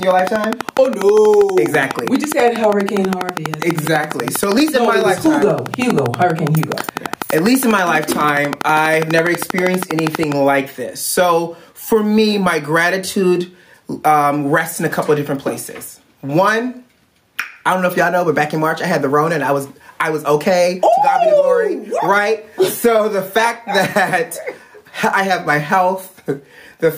your lifetime? Oh no. Exactly. We just had Hurricane Harvey. Exactly. So at least no, in my lifetime. Hugo, Hugo, Hurricane Hugo. Yeah. At least in my lifetime, I've never experienced anything like this. So for me, my gratitude um, rests in a couple of different places. One, I don't know if y'all know, but back in March I had the Rona and I was I was okay. Ooh, to God be the glory, right? So the fact that I have my health, the